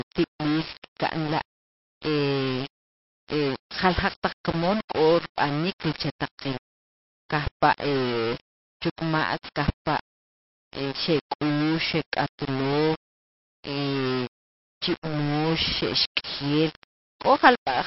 tib'iliil kika'nla', heee he jaljaq taq kamoon k'o rib'aniik chetaq qeen, kajpa' chukuma'tz. kajpa' xek'uux, xek'atlooj, he chimuux, xe'xk'ejeel, k'o jalb'al